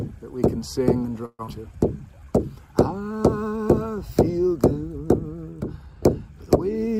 that we can sing and drum to. I feel good the